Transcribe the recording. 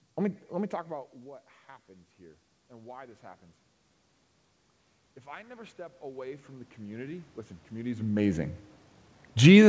Let me, let me talk about what happens here and why this happens. If I never step away from the community, listen, community is amazing. Jesus'